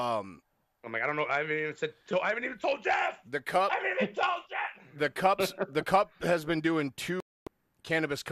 Um, I'm like, I don't know. I haven't even said. To, I haven't even told Jeff. The cup. I haven't even told Jeff. The cups. the cup has been doing two cannabis